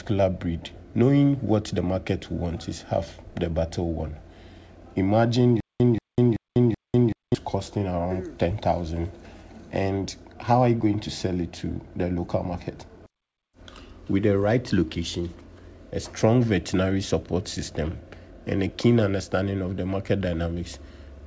particular breed? Knowing what the market wants is half the battle won. Imagine you is costing around 10,000 and how are you going to sell it to the local market? With the right location, a strong veterinary support system, and a keen understanding of the market dynamics,